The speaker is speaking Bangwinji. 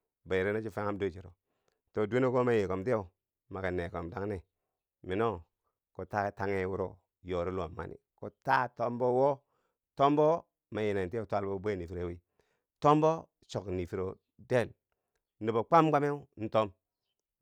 beri na cho fanghum dor chero, to dwene ko ma yiikom tiyeu miki neekom. dangne mino kom taa kake wo yori luma mani, kom taa tombowo, tombo ma yinentiye twalbo bibwe niifire wii, tombo chok niifiro del, nubo kwamkwameu ntom